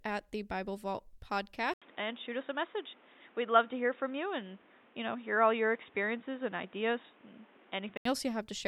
at the Bible Vault Podcast and shoot us a message. We'd love to hear from you and, you know, hear all your experiences and ideas and anything else you have to share.